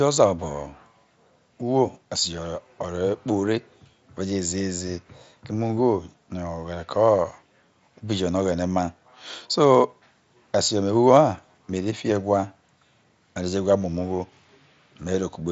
jo̱ o̱zae obo̱ ho̱, ugho e̱sejo ore kpoho̱ ore o re je zihe ze keme ugho yo̱ oghe ere ke̱ oware no̱ o̱ghe̱ne̱ o̱ ma so e̱sejo̱no̱me wo ugho ha mere fi ewhae, me̱ re̱ jo̱ ewhae momo ugho me ro̱ kugbe